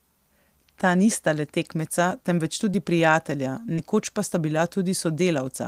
Ta nista le tekmeca, temveč tudi prijatelja, nekoč pa sta bila tudi sodelavca.